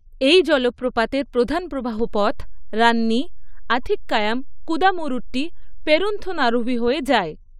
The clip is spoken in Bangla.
এই জলপ্রপাতের প্রধান প্রবাহপথ রান্নি আথিক্কায়াম কুদামুরুট্টি পেরুন্থনারুভি হয়ে যায়।